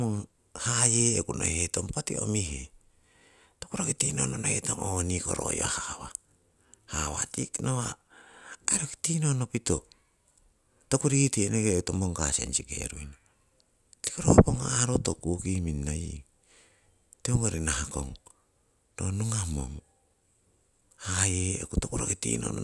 haye'ku nohiheton poti omihe. Toku roki tinohno nokihetong ho niko royoh hawah, tii nawa' aii roki tinohno pito toku ritih nokihetong mongka sensikeruina, tiko ro pokong aarung toku kuki minnoying. Tiwongori nahakong ro nungamongi haye'ku toku tinohno